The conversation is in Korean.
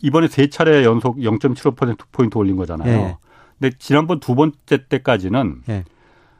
이번에 세 차례 연속 0.75% 포인트 올린 거잖아요. 예. 근데 지난번 두 번째 때까지는 예.